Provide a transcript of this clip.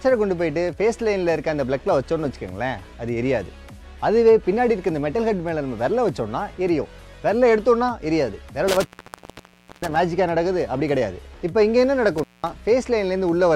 டெஸ்டரை கொண்டு போயிட்டு ஃபேஸ் லைனில் இருக்க அந்த பிளக்கில் வச்சோன்னு வச்சுக்கோங்களேன் அது எரியாது அதுவே பின்னாடி இருக்க இந்த மெட்டல் ஹெட் மேலே நம்ம விரல வச்சோம்னா எரியும் விரலை எடுத்தோன்னா எரியாது விரலை மேஜிக்காக நடக்குது அப்படி கிடையாது இப்போ இங்கே என்ன நடக்கும்னா ஃபேஸ் லைன்லேருந்து உள்ளே